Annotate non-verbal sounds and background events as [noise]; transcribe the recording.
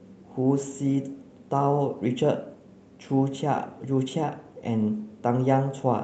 Hu Tsu Tau Richard Chew [unintelligible] Chiat and Tanya Chua